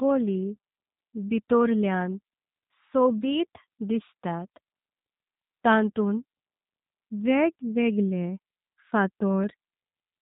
घोळी भीतुरलेआं सोबीत दिसतात तान्तून। वेग वेगल्ले फाटोर